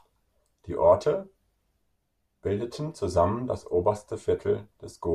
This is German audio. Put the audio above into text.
Die Orte bildeten zusammen das oberste Viertel des